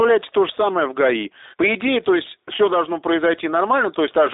отправляете то же самое в ГАИ. По идее, то есть все должно произойти нормально, то есть та же